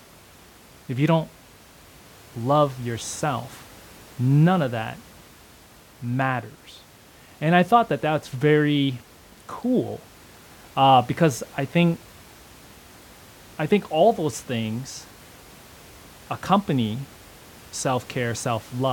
if you don't love yourself, none of that matters. And I thought that that's very cool uh, because I think I think all those things accompany self care, self